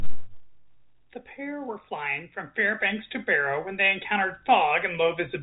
The pair were flying from Fairbanks to Barrow when they encountered fog and